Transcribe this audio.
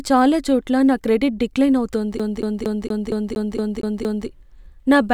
చాలా చోట్ల నా క్రెడిట్ డిక్లైన్ అవుతోంది. నా